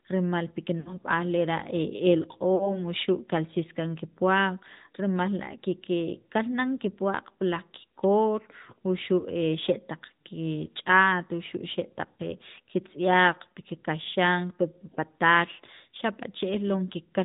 rimal pi kino'jb'aal lera' e elq'oom wuxu' qalsis kaan kipuwaq rimal la' kikal nan kipuwaq pi kikol, wuxu' xe' taq kich'aat, wuxu' xe' taq kitz'yaq pi kikaxan, pi kipataal xapa' che'el lon kikal